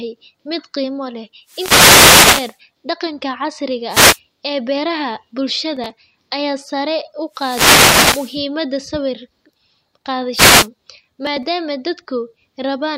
mid qiimo leh. Intaa waxaa dheer, dhaqanka casriga ah ee baraha bulshada ayaa sare u qaaday muhiimadda sawir qaadashada, maadaama dadku rabaan